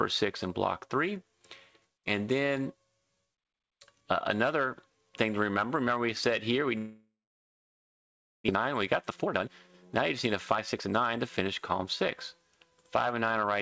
for six in block three. And then uh, another thing to remember, remember we said here we and nine. We got the four done. Now you just need a five, six, and nine to finish column six. Five and nine are right